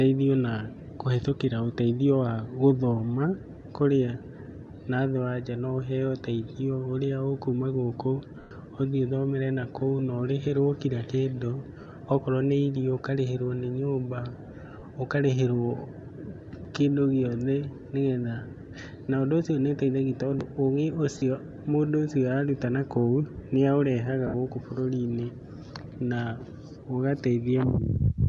ateithio na kũhĩtũkĩra ũteithio wa gũthoma, kũrĩa nathĩ wa nja no ũheo ũteithio ũrĩa ũkuma gũkũ ũthiĩ ũthomere nakũu, na ũrĩhĩrwo kira kĩndũ, okorwo nĩ irio ukarĩhĩrwo nĩ nyũmba, ũkarĩhĩrwo kĩndũ gĩothe nĩ getha. Na ũndũ ũcio nĩ ũteithagia tondũ ũgĩ ũcio mũndũ ũcio araruta nakũu, nĩ aũrehaga gũkũ bũrũri-inĩ na ũgateithia mũno.